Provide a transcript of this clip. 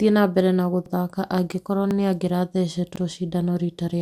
na mbere na gũthaka angĩkorwo nĩangĩrathecetwo cĩndano rĩta rĩa